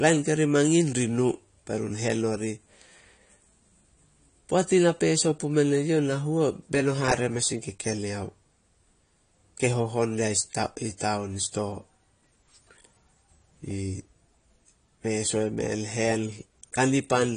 Lain kari mangin ri nu be run hen orih. Poat ina pso pumen e youh na huo, beno hare mes in kekeneo, ke hohon dia i sto. I peso i men hen, kani pan